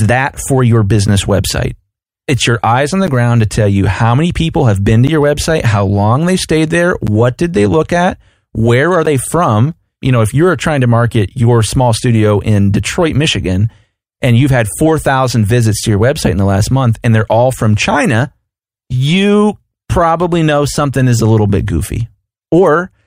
that for your business website. It's your eyes on the ground to tell you how many people have been to your website, how long they stayed there, what did they look at, where are they from. You know, if you're trying to market your small studio in Detroit, Michigan, and you've had 4,000 visits to your website in the last month and they're all from China, you probably know something is a little bit goofy. Or